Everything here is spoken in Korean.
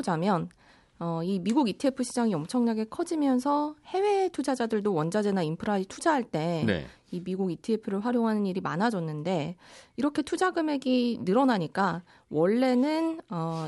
해보자면 어, 이 미국 ETF 시장이 엄청나게 커지면서 해외 투자자들도 원자재나 인프라에 투자할 때이 네. 미국 ETF를 활용하는 일이 많아졌는데 이렇게 투자 금액이 늘어나니까 원래는 어,